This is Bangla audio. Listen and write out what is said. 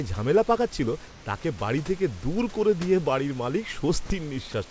ঝামেলা পাকাচ্ছিল তাকে বাড়ি থেকে দূর করে দিয়ে বাড়ির মালিক স্বস্তির নিঃশ্বাস